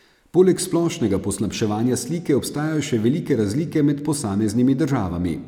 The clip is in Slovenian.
Poleg splošnega poslabševanja slike obstajajo še velike razlike med posameznimi državami.